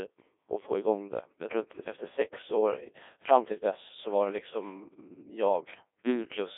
att få igång det. Jag tror att efter sex år, fram tills dess så var det liksom jag mm. plus